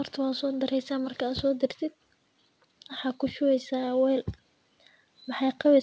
horta waa soodareysa marka aad soodartid waxaa kushubeysa waal maxey qabeysa